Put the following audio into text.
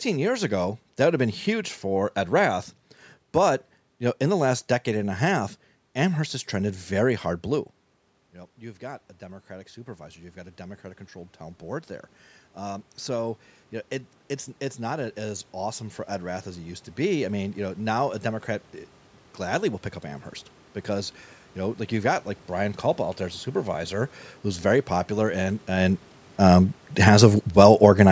years ago, that would have been huge for Ed Rath. But, you know, in the last decade and a half, Amherst has trended very hard blue. You know, you've got a Democratic supervisor, you've got a Democratic-controlled town board there, um, so you know it, it's it's not as awesome for Ed Rath as it used to be. I mean, you know, now a Democrat eh, gladly will pick up Amherst because you know, like you've got like Brian Kulpa out there as a supervisor who's very popular and and um, has a well organized